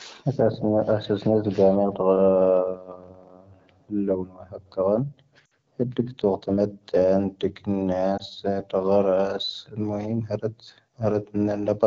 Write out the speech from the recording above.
ⵏⵀⴰⵇⴰⵙ ⵏⵉⴰ ⴰⵙⴰⵙ ⵏⵉⵣⵓ ⴳⴰⵎⵉⵔ ⴷⴳⴰⵔⴰ ⵍoⵓⵏ ⵡⴰ ⵀⴰⵇⵇⴰ ⵡⴰ ⵏ. ⵀⴷⵉⴽ ⵜ'ⵓⵇⵜⴰⵎⴻⴷⴰⵏ ⵜ'ⴽⵉⵏⵏⴰⴰⵙ ⵜ'ⴰⵍⴰⵔⴰⴰⵙ ⵎⵡⴻⴻⵎ. ⵀⵔⴻⵜ ⵏⴰⵏⴰ ⴱⴰⴽⴽⴰ